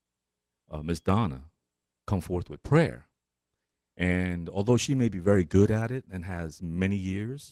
uh, Miss Donna, come forth with prayer. And although she may be very good at it and has many years,